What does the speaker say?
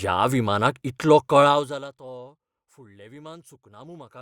ह्या विमानाक इतलो कळाव जाला तो, फुडलें विमान चुकना मूं म्हाका?